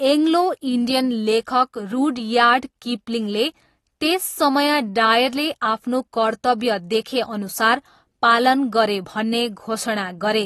Anglo Indian लेखक Rudyard किपलिङले त्यस समय डायरले आफ्नो कर्तव्य देखेअनुसार पालन गरे भन्ने घोषणा गरे।